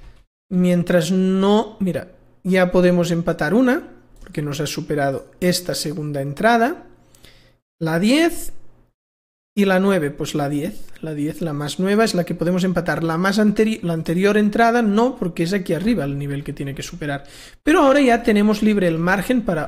mientras no... Mira, ya podemos empatar una que nos ha superado esta segunda entrada. La 10 y la 9, pues la 10. La 10, la más nueva, es la que podemos empatar. La, más la anterior entrada no, porque es aquí arriba el nivel que tiene que superar. Pero ahora ya tenemos libre el margen para